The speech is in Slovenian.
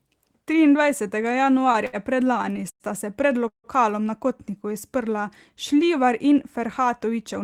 Triindvajsetega januarja predlani sta se pred lokalom na Kotnikovi sprla Šljivar in Ferhatovićev